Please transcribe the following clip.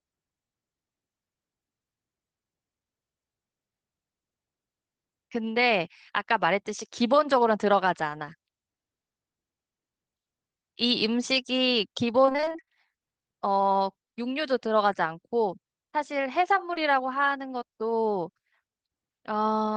근데 아까 말했듯이 기본적으로는 들어가지 않아. 이 음식이 기본은 어 육류도 들어가지 않고 사실 해산물이라고 하는 것도